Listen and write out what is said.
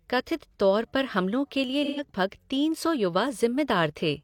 कथित तौर पर हमलों के लिए लगभग तीन सौ युवा जिम्मेदार थे।